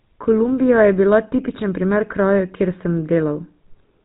Kolumbija je bila tipičen primer krajev, kjer sem delal.